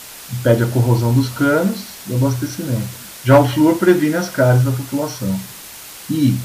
impede a corrosão dos canos e o abastecimento. Já o flúor previne as cáries na população. E